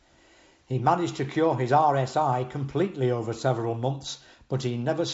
He managed to cure his RSI completely over several months, but he never